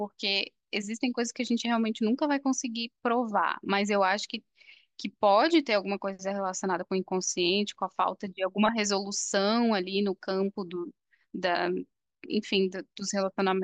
porque existem coisas que a gente realmente nunca vai conseguir provar, mas eu acho que que pode ter alguma coisa relacionada com o inconsciente, com a falta de alguma resolução ali no campo do da, enfim, do- dos relacionamentos.